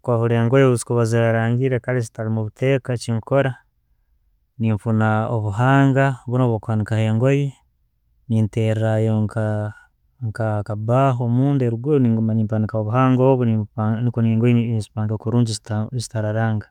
akakwahura engoye ezirarangile kale zitalmu mubuteka, kyenkukora, nenfuna obuhanga buno bwokwanikaho engoye, nentereyo nka- nka akabaho munda nempanikayo obuhanga obwo nikwo engoye nzipanga kurungi zita zitararanga.